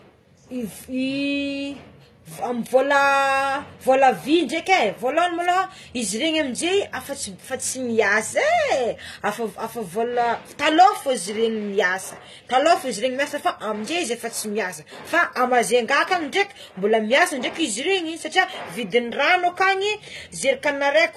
if- fa amign'ny vôla vôla vy dreky é voalohagny maloha izy regny amign'izay afa afa tsy miasa é afa afa vôla taloha fogna izy regny miasa taloha fogna izy regny miasa aminjey efa tsy miasa fa a Majunga kaky dreky mbola miasa dreky izy regny satria vidign'ny rano akagny zerikanina raiky